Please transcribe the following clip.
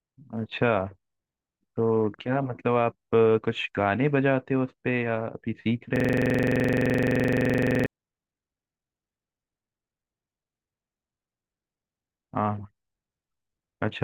अच्छा तो क्या मतलब आप अ, कुछ गाने बजाते हो उस पे या अभी सीख रहे हाँ अच्छा